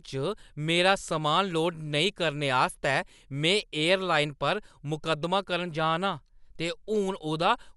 च मेरा समान लोड नेईं करने आस्तै में एयरलाइन पर मकद्दमा करन जा ना आं ते हून ओह्दा